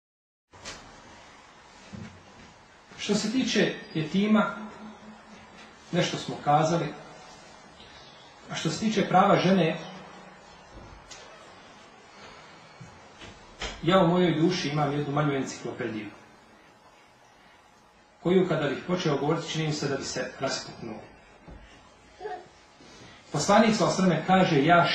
Što se tiče etima, nešto smo kazali. A što se tiče prava žene, ja u mojoj duši imam jednu manju enciklopediju koju kada bih počeo govoriti čini mi se da bi se raspuknuo. Poslanik sa osrme kaže ja